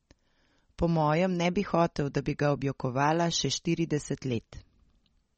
Po mojem ne bi hotel, da bi ga objokovala še štirideset let.